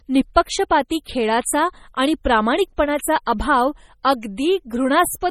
निहीपक्षपाती खेळाचा आणि प्रामाणिकपणाचा अभाव अगदी घृणास्पद